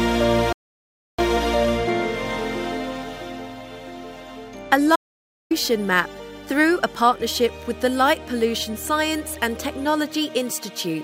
a light pollution map through a partnership with the Light Pollution Science and Technology Institute